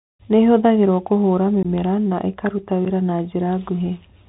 Nĩ ĩhũthagĩrũo kũhũũra mĩmera na ĩkaruta wĩra na njĩra nguhĩ.